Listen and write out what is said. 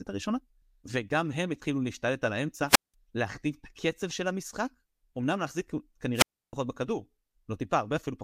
הראשונה, וגם הם התחילו להשתלט על האמצע, להכתיב את הקצב של המשחק, אמנם להחזיק כנראה פחות בכדור, לא טיפה, הרבה אפילו